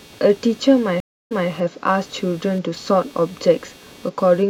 a teacher might have asked children to sort objects according